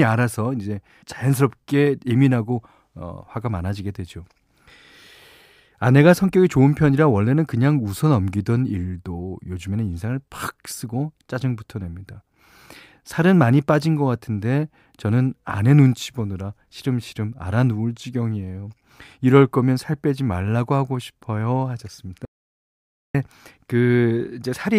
알아서 이제 자연스럽게 예민하고 어, 화가 많아지게 되죠. 아내가 성격이 좋은 편이라 원래는 그냥 웃어 넘기던 일도 요즘에는 인상을 팍 쓰고 짜증부터 냅니다. 살은 많이 빠진 것 같은데 저는 아내 눈치 보느라 시름시름 알아 누울 지경이에요. 이럴 거면 살 빼지 말라고 하고 싶어요 하셨습니다. 그 이제 살이